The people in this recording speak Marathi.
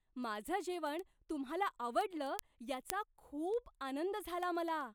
माझं जेवण तुम्हाला आवडलं याचा खूप आनंद झाला मला.